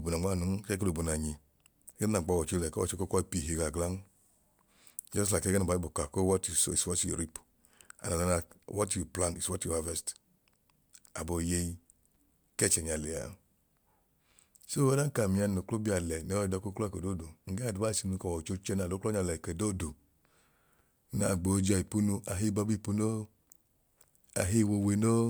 boobuna nmaaun chẹẹ ke l'obuna nyi ẹgẹduu naa gb'ọwọicho lẹ k'ọwọicho koo kwọi piihi gaa glan just like ẹgẹẹ n'ubaibu koo what you sow is what you reap what you plant is what you harvest abooyeyi k'ẹchẹ nya lẹa. So odan k'amia nloklobia lẹ no yọi dọ k'uklọ ekodoodu nge advice'inu k'ọwọicho chẹ naa l'uklọ nya lẹ ekodoodu naa gboo je ipunu ahii b'ọbiipu noo ahii w'uwi noo